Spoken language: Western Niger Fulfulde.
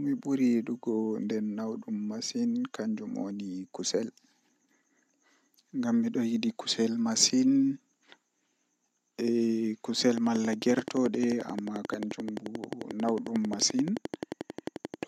malla woggirgel ma haa hiite to hiite man wuli masin sei a hhosa kare ma